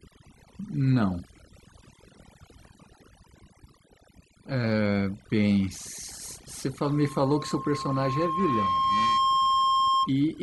Não. É, bem, s- você fa- me falou que seu personagem é vilão, né? E,